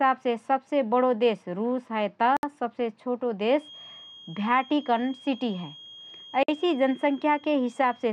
हिसाबसे सबसे बडो देश रुस हए त सबसे छोटो देश भ्याटिकन सिटी हए । ऐसि जनसंख्याके हिसाबमे